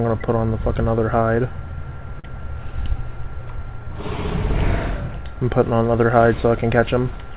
gonna put on the fucking other hide. I'm putting on other hide so I can catch them.